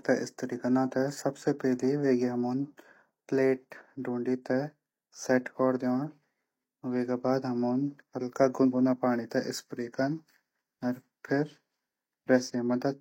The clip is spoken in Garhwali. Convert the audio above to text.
थै स्त्री कनो थै सबसे पैली वेकी प्लेट ढूढी थै। सैट कौर दिण। वेक बाद हमन। गुनगुनाना पानी से स्प्रे कन। फिर स्त्री मदद